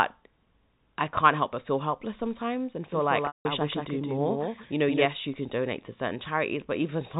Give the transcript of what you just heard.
I can't help but feel helpless sometimes and feel like wish I could do more. You know, yes, you can donate to certain charities, but even